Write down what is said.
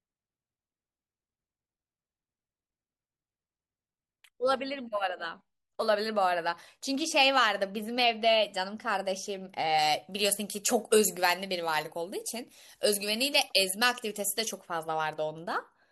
Olabilir bu arada. Olabilir bu arada. Çünkü şey vardı bizim evde canım kardeşim e, biliyorsun ki çok özgüvenli bir varlık olduğu için özgüveniyle ezme aktivitesi de çok fazla vardı onda.